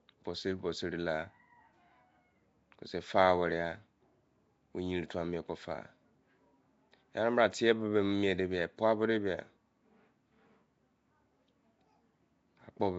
posi-posi la fa e-where ke yen mene yoi koo